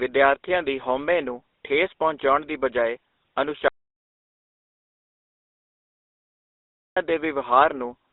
ਵਿਦਿਆਰਥੀਆਂ ਦੀ ਹਉਮੈ ਨੂੰ ਠੇਸ ਪਹੁੰਚਾਉਣ ਦੀ ਬਜਾਏ ਅਨੁਸ਼ਾਸਨ ਦੇ ਵਿਵਹਾਰ ਨੂੰ